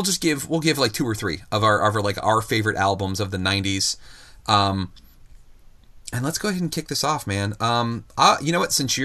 just give we'll give like two or three of our of our, like our favorite albums of the '90s. Um, and let's go ahead and kick this off, man. Um, uh, you know what? Since